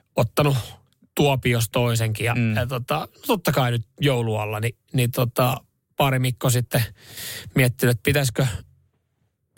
ottanut tuopios toisenkin. Ja, mm. ja tota, no totta kai nyt joulualla, niin, niin tota, pari mikko sitten miettinyt, että pitäisikö